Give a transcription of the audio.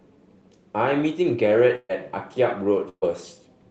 I am meeting Garett at Akyab Road first